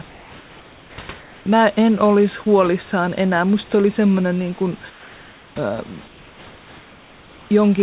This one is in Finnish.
päivänä? mä en olisi huolissaan enää. Musta oli semmoinen niin kuin, ö, jonkin